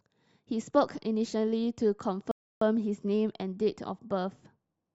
he spoke initially to confirm his name and date of birth